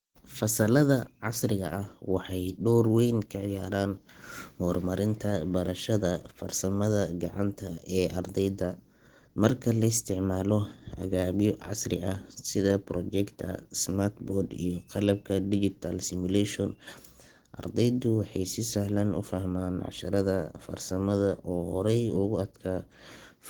Fasalada casriga ah waxay door weyn ka ciyaaraan horumarinta barashada farsamada gacanta ee ardayda. Marka la isticmaalo agabyo casri ah sida projector, smart board iyo qalabka digital simulation, ardaydu waxay si sahlan u fahmaan casharada farsamada oo horey ugu adkaa